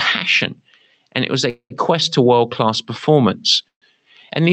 passion, and it was a quest to world class performance. And the